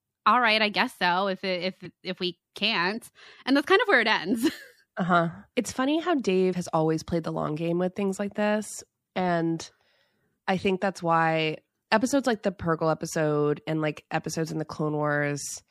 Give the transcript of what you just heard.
all right, I guess so. If it, if if we can't, and that's kind of where it ends. uh huh. It's funny how Dave has always played the long game with things like this, and I think that's why episodes like the Purrgil episode and like episodes in the Clone Wars